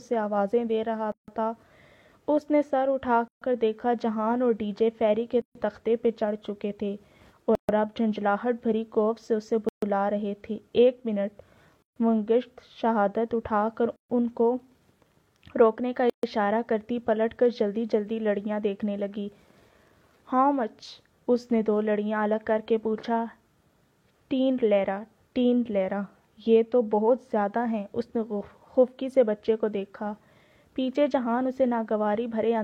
उसे आवाज़ें दे रहा था उसने सर उठाकर देखा जहान और डीजे फेरी के तख्ते पे चढ़ चुके थे और अब झंझलाहट भरी कोफ से उसे बुला रहे थे एक मिनट मंगश्त शहादत उठाकर उनको रोकने का इशारा करती पलट कर जल्दी जल्दी लड़ियाँ देखने लगी हाउ मच उसने दो लड़ियाँ अलग करके पूछा तीन लेरा तीन लेरा ये तो बहुत ज़्यादा हैं उसने खुफकी से बच्चे को देखा पीछे जहान उसे नागवारी भरे